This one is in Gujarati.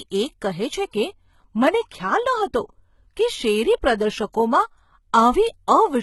એક કહે છે કે, મને ખ્યાલ નહોતો કે શેરી પ્રદર્શકોમાં આવી